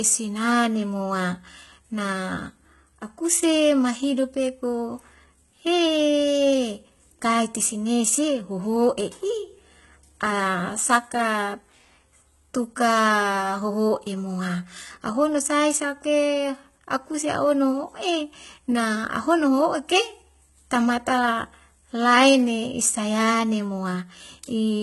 sinane moa na akuse mahidupe ko heeeee kaiti sinese hoho'e'i a saka tuka hoho'e moa ahono sae sake akuse a'ono oe na ahono ho'eke tamata lae ne isayane moa i